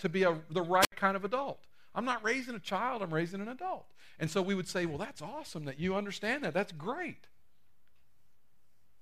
to be a, the right kind of adult. I'm not raising a child, I'm raising an adult. And so we would say, well, that's awesome that you understand that. That's great.